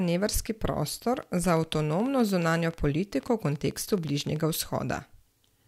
manevrski prostor za avtonomno zunanjo politiko v kontekstu Bližnjega vzhoda?